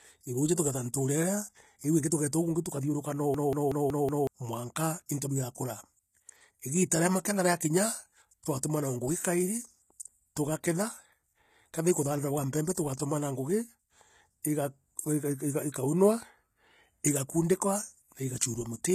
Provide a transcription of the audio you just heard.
ruuju tugeeta ntura irea, iiu iingi tugeeta oou uungi tukathiurunkana o mwanka into bigaakura. Igita ria maketha riakinya, twatumana ngugi kairi, tugaketha kethira i kuthandura gwa mpeempe tugatumana ngugi iga iga iga ikaunwa, igakuundikwa, na igachuurua mutine,